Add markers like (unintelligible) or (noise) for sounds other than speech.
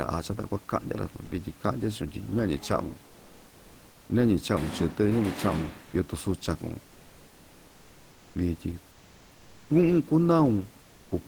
acha ta kuaka'ndya‑ra (unintelligible) vityin ka'ndye chiun tyi ña'ñi cha'un ña'ñi cha'un (noise) chɨtɨ ña'ñi cha'un (noise) yutun suchan kuu vityin tyi ku'un kunaun